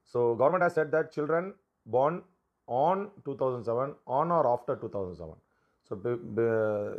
So government has said that children born on 2007 on or after 2007. So